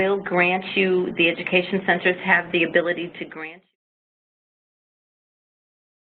will grant you, the education centers have the ability to grant you an approval up to 12 months,